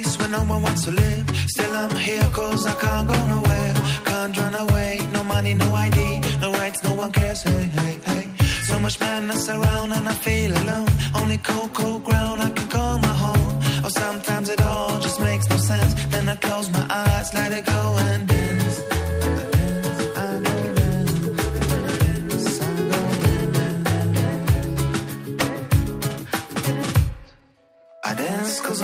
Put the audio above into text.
where no one wants to live. Still I'm here cause I can't go nowhere. Can't run away, no money, no ID, no rights, no one cares. Hey, hey, hey. So much madness around and I feel alone. Only cold, cold ground I can call my home. Or sometimes it all just makes no sense. Then I close my eyes, let it go.